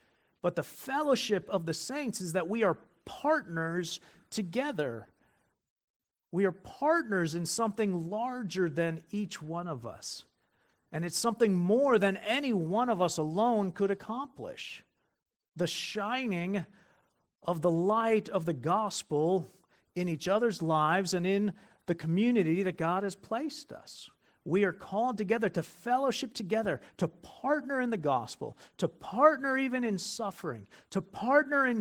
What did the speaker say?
But the fellowship of the saints is that we are partners together. We are partners in something larger than each one of us. And it's something more than any one of us alone could accomplish. The shining of the light of the gospel in each other's lives and in the community that God has placed us. We are called together to fellowship together, to partner in the gospel, to partner even in suffering, to partner in,